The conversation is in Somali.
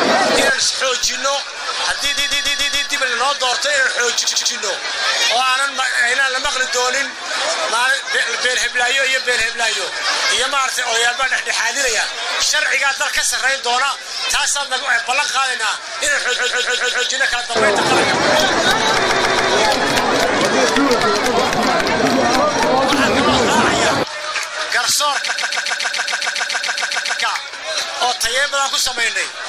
inaan isxoojinno haddii dib lanoo doorto inaan xoojinno oo aanan la maqli doonin beelheblaayo iyo beelheblaayo iyo maaragtay odayaabaa dhexdhexaadinaya sharcigaa dal ka sarrayn doona taasaad nag eh, ballan qaadaynaa inaan xoojino kala dambaynta qaranka garsoorka oo tayeyn badan ku samaynay